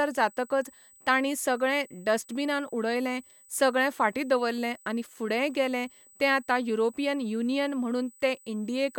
जातकच तांणी सगळें डस्टबीनान उडयलें सगळें फाटीं दवरलें आनी फुडेंय गेले ते आतां युरोपियन युनियन म्हणून ते इंडिये